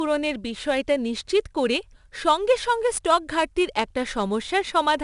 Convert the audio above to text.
পূরণের বিষয়টা নিশ্চিত করে সঙ্গে সঙ্গে স্টক ঘাটতির একটা সমস্যার সমাধান